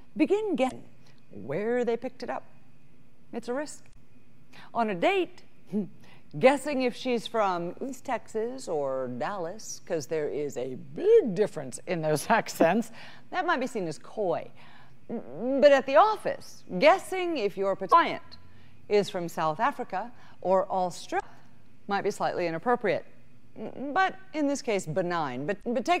begin guessing where they picked it up, it's a risk. On a date, guessing if she's from East Texas or Dallas, because there is a big difference in those accents, that might be seen as coy. But at the office, guessing if your potential client is from South Africa or Australia might be slightly inappropriate. But in this case, benign. But, but take